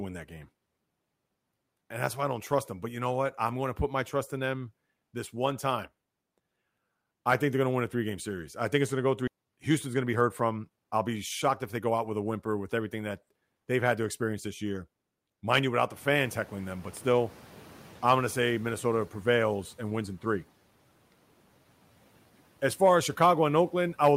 win that game. And that's why I don't trust them. But you know what? I'm going to put my trust in them this one time. I think they're going to win a three game series. I think it's going to go three Houston's going to be heard from. I'll be shocked if they go out with a whimper with everything that they've had to experience this year. Mind you, without the fans heckling them, but still, I'm going to say Minnesota prevails and wins in three. As far as Chicago and Oakland, I would